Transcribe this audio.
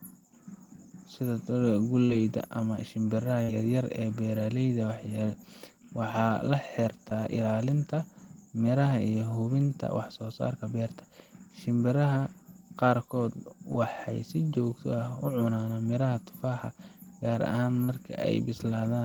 sida, qoolleyda ama shimbiraha yaryar ee beeraleyda waxyeelleeya waxay la xiriirtaa ilaalinta miraha iyo hubinta wax soosaarka beerta. Shimbiraha qaarkood waxay si joogto ah u cunaan miraha tufaaxa, gaar ahaan marka ay bislaadaan